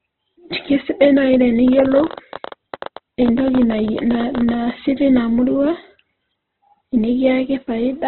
keisidai naaji teniyiolo entoki naasi teina murua. nikiaki faida